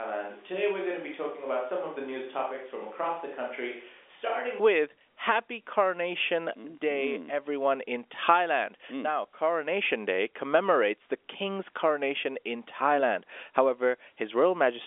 Thailand. Today we're going to be talking about some of the news topics from across the country, starting with Happy Coronation mm-hmm. Day, everyone in Thailand. Mm. Now, Coronation Day commemorates the King's coronation in Thailand. However, His Royal Majesty,